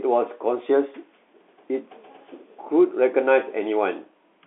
was conscious he couldn't recognise anyone